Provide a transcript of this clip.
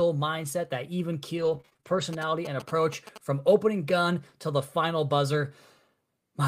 mindset, that even keel personality and approach from opening gun till the final buzzer. My